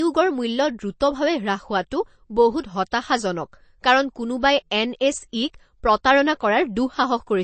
বিনিয়োগৰ মূল্য দ্ৰুতভাৱে হ্ৰাস হোৱাটো বহুত হতাশাজনক কাৰণ কোনোবাই এনএছই ক প্ৰতাৰণা কৰাৰ দুঃসাহস